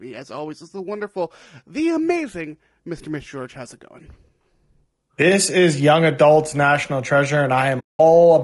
me, as always, is the wonderful, the amazing Mr. Mitch George. How's it going? This is Young Adults National Treasure, and I am all